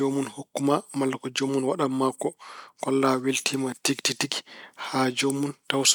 joomun hokku ma malla ko joomun waɗan ma ko. Kolla a weltiima tigi tigi- tigi, haa joomun tawa so